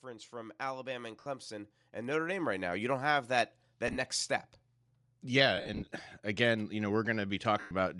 difference from Alabama and Clemson and Notre Dame right now. You don't have that that next step. Yeah, and again, you know, we're going to be talking about